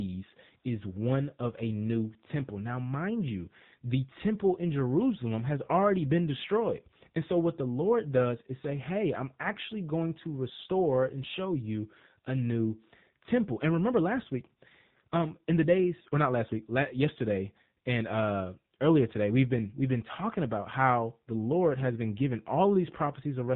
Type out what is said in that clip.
sees is one of a new temple. Now, mind you, the temple in Jerusalem has already been destroyed. And so, what the Lord does is say, Hey, I'm actually going to restore and show you a new temple. And remember last week, um, in the days, or not last week, la- yesterday, and uh, earlier today we've been we've been talking about how the lord has been given all these prophecies of